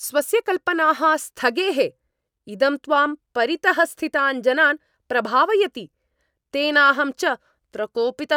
स्वस्य कल्पनाः स्थगेः। इदं त्वां परितः स्थितान् जनान् प्रभावयति, तेनाहं च प्रकोपितः